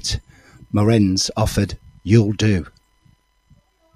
hit, Morenz offered, "you'll do".